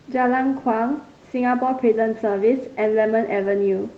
Jalan Kuang Singapore Prison Service and Lemon Avenue